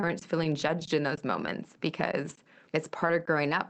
parents feeling judged in those moments because it's part of growing up,